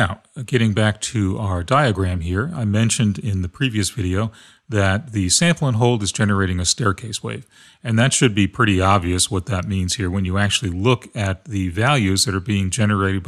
Now, getting back to our diagram here, I mentioned in the previous video that the sample and hold is generating a staircase wave. And that should be pretty obvious what that means here when you actually look at the values that are being generated